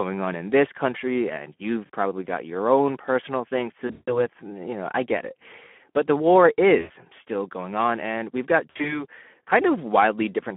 going on in this country, and you've probably got your own personal things to deal with. You know, I get it. But the war is still going on, and we've got two kind of wildly different